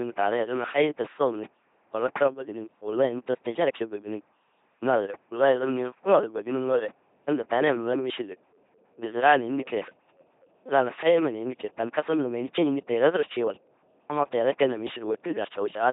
unnu taara errumi hayin te soom ni wulla kira bôdinim wulla ini tira tijar kee bôdunum. Naazire wulla ereim ni kula duro bôdiniŋoore inda tani ai mire mîšilli biiziraa na înni kee? Zal hayima na înni kee? Tani kasar nuruu mire ini ciŋa înni, Teere duro cii wullaa? Amma teere keenaa mîšil wôtir daa cawii cii au